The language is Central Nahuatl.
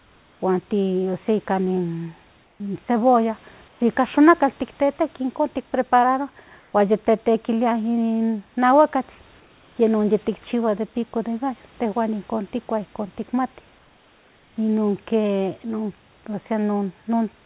huan ti senka in cebolla nika shionakatl tekteki ijkon kinprepararua huan tetekilia in aguakatl yi non yitikchihua in pico de gallo huan ijkon tikua ijkon kishmati nonke ósea